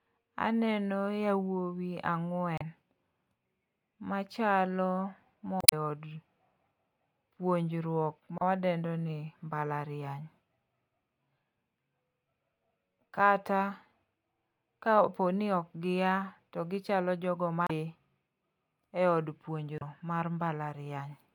aneno yawuowi ang'wen machalo moa od puonjruok mawadendo ni mbalariany, kata kapo ni ok gia to gichalo jogo madhi e od puonjruok mar mbalariany,